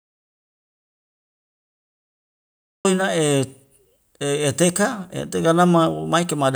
yaloit na'et e etteka eteteka e tekala mau mai ke